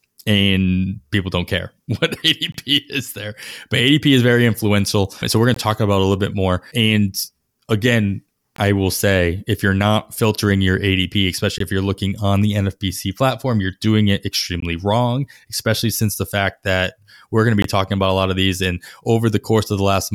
and people don't care what ADP is there. But ADP is very influential. so we're going to talk about a little bit more. And again, I will say if you're not filtering your ADP, especially if you're looking on the NFBC platform, you're doing it extremely wrong, especially since the fact that we're going to be talking about a lot of these. And over the course of the last